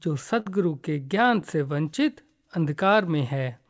जो सदगुरु के ज्ञान से वंचित अंधकार में है